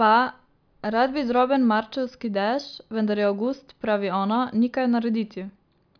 pa, rad bi droben marčevski dež, vendar je avgust, pravi ona, ni kaj narediti.